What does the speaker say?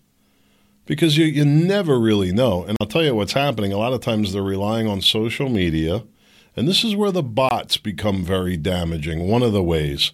because you, you never really know. And I'll tell you what's happening. A lot of times they're relying on social media and this is where the bots become very damaging, one of the ways.